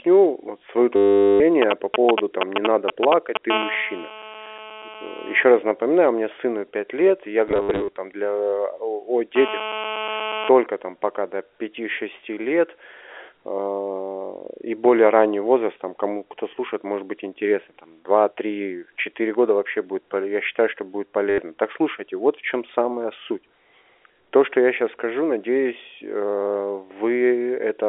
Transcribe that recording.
объясню вот свою зрения по поводу там «не надо плакать, ты мужчина». Э, Еще раз напоминаю, у меня сыну 5 лет, я говорю там для, о, о детях только там пока до 5-6 лет э, и более ранний возраст, там, кому кто слушает, может быть интересно, там 2, 3, 4 года вообще будет, я считаю, что будет полезно. Так слушайте, вот в чем самая суть. То, что я сейчас скажу, надеюсь, э, вы это